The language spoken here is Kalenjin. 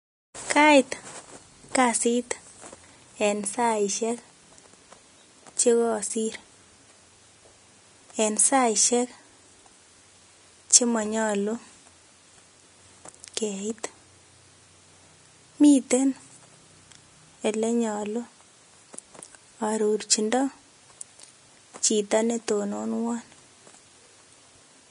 Kait kasit en saishek chekasir en saishek chemanyalu Keit miten elenyalu arorchindo Chito netononwan